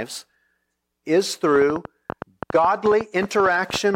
is through godly interaction